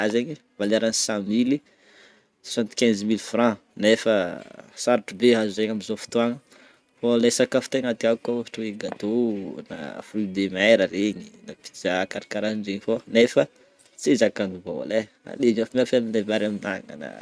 zegny valeurs cent mille, soixant-quinze mille francs nefa sarotry be hahazo zegny amizao fotoagna, bon le sakafo tegna tiako ôhatra hoe gâteaux, na fruit de mer na pizza karahakarahanzegny fogna nefa tsy zakan'ny vola e, de miafyafy amin'ny vary amin'agnana